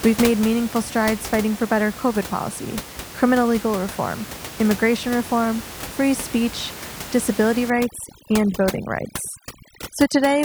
We've made meaningful strides fighting for better COVID policy, criminal legal reform, immigration reform, free speech, disability rights, and voting rights. So today